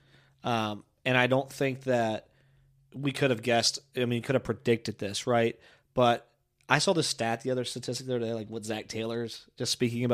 um, and I don't think that we could have guessed. I mean, could have predicted this, right? But I saw the stat the other statistic the other day, like what Zac Taylor's just speaking